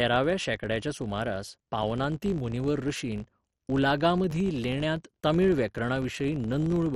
तेराव्या शेंकड्याच्या सुमाराक पावनांती मुनिवार ऋषीन उलागामधी लेण्यांत तमिळ व्याकरणाविशीं नन्नूळ